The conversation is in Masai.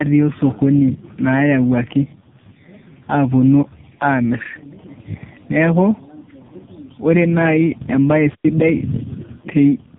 natii osokoni nayawuaki aamir niaku ore nai embae sidai